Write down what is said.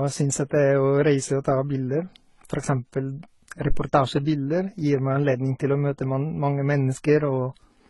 syns at det å reise og ta bilder, for eksempel d reportasjebilder, gir meg anledning til å møte man mange mennesker og